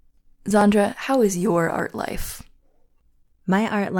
Xandra, how is your art life? My art